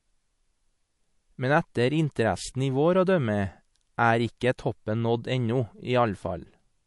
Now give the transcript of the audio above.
Men etter interessen i vår å dømme er ikke toppen nådd ennå i alle fall.